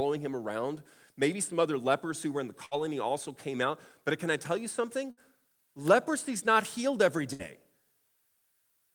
him around. Maybe some other lepers who were in the colony also came out. But can I tell you something? Leprosy's not healed every day.